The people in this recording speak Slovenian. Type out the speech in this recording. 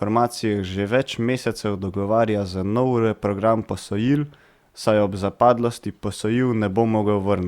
informacijah že več mesecev dogovarja za nov reprogram posojil, saj ob zapadlosti posojil ne bo mogel